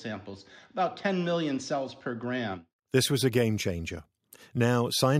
samples, about 10 million cells per gram. This was a game changer. Now, scientists